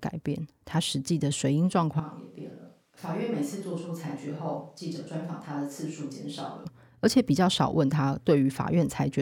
改变，她实际的水音状况也变了。法院每次做出裁决后，记者专访她的次数减少了。而且比较少问他对于法院裁决